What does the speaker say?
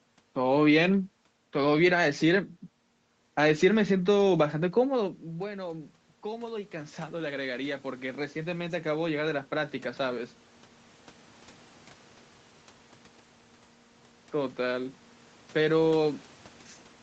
¿Todo bien? Todo bien a decir, a decir me siento bastante cómodo, bueno, cómodo y cansado le agregaría porque recientemente acabo de llegar de las prácticas, ¿sabes? Total. Pero